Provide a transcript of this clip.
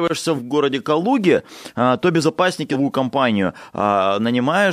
устраиваешься в городе Калуге, а, то безопасники страховую компанию а, нанимаешься,